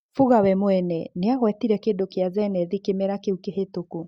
Fuga we mwene, nĩagwetire kĩndũ kĩa Zenith kĩmera kĩu kĩhĩtũku.